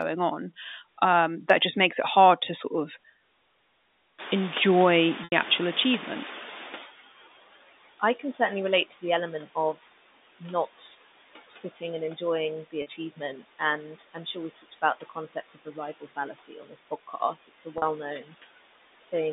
going on um, that just makes it hard to sort of enjoy the actual achievement. I can certainly relate to the element of not sitting and enjoying the achievement. And I'm sure we've talked about the concept of arrival fallacy on this podcast. It's a well known thing